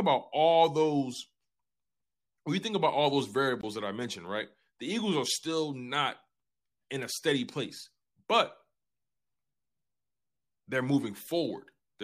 about all those, when you think about all those variables that I mentioned, right? The Eagles are still not in a steady place, but they're moving forward.